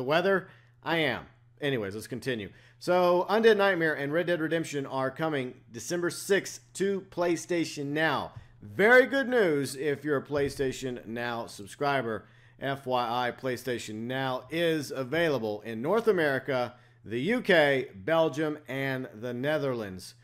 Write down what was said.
weather, I am. Anyways, let's continue. So, Undead Nightmare and Red Dead Redemption are coming December 6th to PlayStation Now. Very good news if you're a PlayStation Now subscriber. FYI, PlayStation Now is available in North America, the UK, Belgium, and the Netherlands.